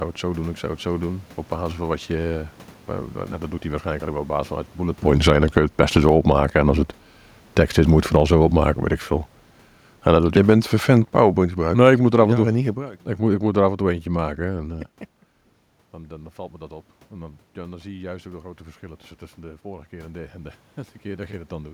het zo doen, ik zou het zo doen. Op basis van wat je. Eh, nou, dat doet hij waarschijnlijk ook op basis van het bullet point zijn. Dan kun je het best zo opmaken. En als het tekst is, moet het vooral zo opmaken, weet ik veel. En dat, Jij bent vervent PowerPoint gebruiken? Nee, ik moet er af en toe... Ja, niet gebruikt. Ik moet, ik moet er af en toe eentje maken. En, eh, dan, dan, valt me dat op. En dan, dan zie je juist ook de grote verschillen tussen, tussen de vorige keer en de, en de, en de keer dat je het dan doet.